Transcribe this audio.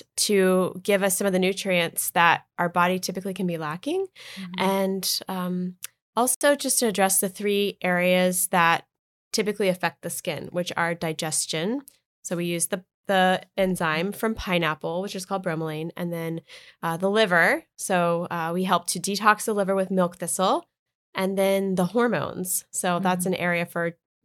to give us some of the nutrients that our body typically can be lacking. Mm-hmm. And um, also just to address the three areas that typically affect the skin, which are digestion. So we use the the enzyme from pineapple, which is called bromelain, and then uh, the liver. So uh, we help to detox the liver with milk thistle, and then the hormones. So mm-hmm. that's an area for